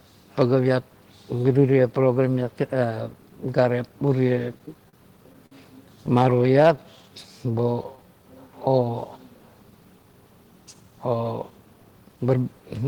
pagap iat ga lirie program "pa" gare urie maro iat "bo" "ho" "ho" bar